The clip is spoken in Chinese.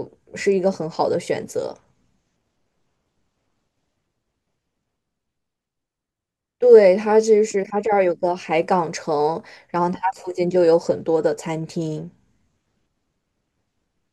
是一个很好的选择。对，它就是它这儿有个海港城，然后它附近就有很多的餐厅。